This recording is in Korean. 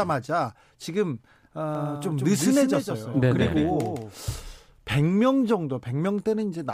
나오자마자 지금 어, 좀 느슨해졌어요. 네네. 네. 그리고 100명 정도, 100명 때는 이제